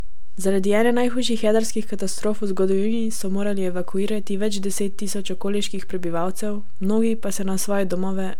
Zaradi ene najhujših jedrskih katastrof v zgodovini so morali evakuirati več deset tisoč okoliških prebivalcev, mnogi pa se na svoje domove